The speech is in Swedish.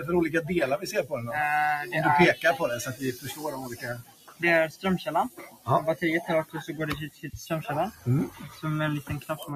det för olika delar vi ser på den då? Eh, Om du är, pekar på det så att vi förstår de olika... det är strömkällan. Ja. Batteriet här också så går det till- till strömkällan. Mm. Som en liten knapp som man